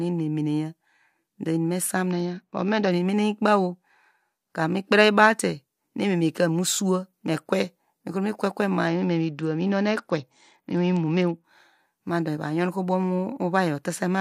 do me me kobowo mu kwe kwe ma- a iwiwo midowa madu eva yorke ubow mu uvai you etasema